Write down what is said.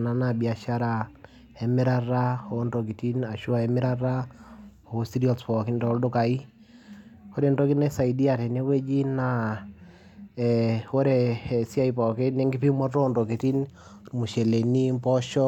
ena naa biashara emirata oo ntokitin ashu emirata oo cereals pookin toldukai. Ore entoki naisaidia tene wueji naa ee ore esiai pookin enkipimoto oo ntokitin irmusheleni, impooshok,